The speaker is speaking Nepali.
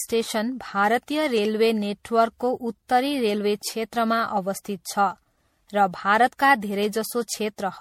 स्टेसन भारतीय रेलवे नेटवर्कको उत्तरी रेलवे क्षेत्रमा अवस्थित छ र भारतका धेरैजसो क्षेत्रहरूमा